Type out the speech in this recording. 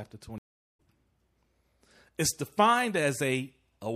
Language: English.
chapter 24. It's defined as a, a